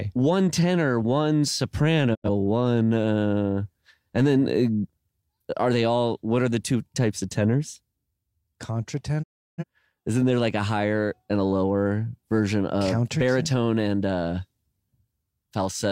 One tenor, one soprano, one, uh, and then uh, are they all? What are the two types of tenors? Contratenor. Isn't there like a higher and a lower version of baritone and uh, falsetto?